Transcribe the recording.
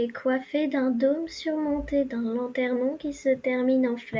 est coiffée d'un dôme surmonté d'un lanternon qui se termine en